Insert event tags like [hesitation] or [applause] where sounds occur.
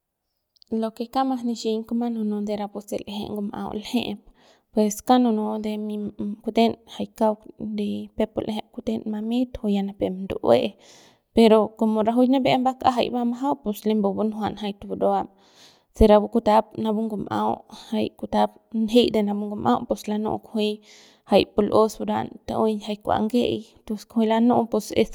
Lo que kauk mas nixiñ kuma nunu de rapu se l'ej ngum'au l'eje pues kauk nunu [hesitation] kuten de mi jay kauk de peuk pu l'eje kuten mamit juy ya pep ndu'ue pero como rajuik nipep em mbak'ajay va majau pus lembu bunjuan jay buruan pus lanu'u kunji se rapu kutap napu ngum'au jay kutap n'jei de napu ngum'au pus lanu' kujui jay pu l'us buruan tu'uey jay kua nge'ey tos kujuy lanu'u pus es